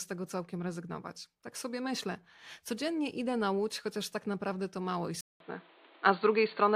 z tego całkiem rezygnować. Tak sobie myślę. Codziennie idę na łódź, chociaż tak naprawdę to mało istotne. A z drugiej strony,